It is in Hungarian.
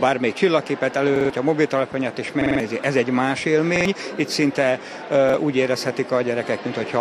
bármelyik csillagképet, előrántja a mobiltelefonját és megnézi. Ez egy más élmény. Itt szinte úgy érezhetik a gyerekek, mintha